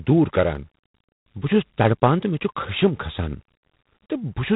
دور کران۔ بہٕ چُھس تڑپان تہٕ مے٘ چُھ خشم كھسان تہٕ بہٕ چُھس